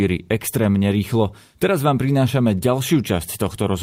šíri extrémne rýchlo. Teraz vám prinášame ďalšiu časť tohto